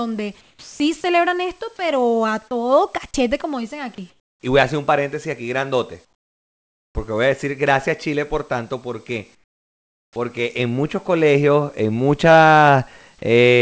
donde sí celebran esto, pero a todo cachete, como dicen aquí. Y voy a hacer un paréntesis aquí grandote. Porque voy a decir gracias Chile por tanto, porque Porque en muchos colegios, en muchas